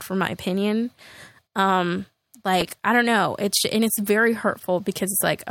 for my opinion. Um, like I don't know, it's and it's very hurtful because it's like,